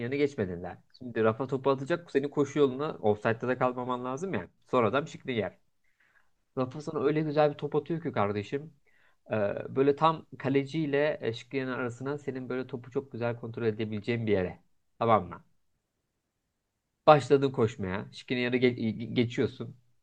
yerine geçmedin Şimdi Rafa topu atacak. Senin koşu yoluna ofsaytta da kalmaman lazım ya. Sonradan adam yer. Rafa sana öyle güzel bir top atıyor ki kardeşim. Ee, böyle tam kaleciyle e, Şikriye'nin arasına senin böyle topu çok güzel kontrol edebileceğin bir yere. Tamam mı? Başladın koşmaya. Şikriye'ye geçiyorsun.